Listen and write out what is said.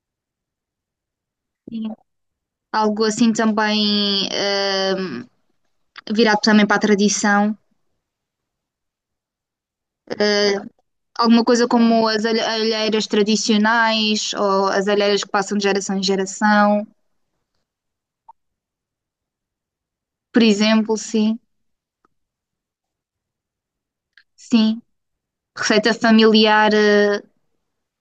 Sim. Algo assim também ah, virado também para a tradição. Alguma coisa como as alhe- alheiras tradicionais ou as alheiras que passam de geração em geração, por exemplo, sim, sim. Receita familiar eh,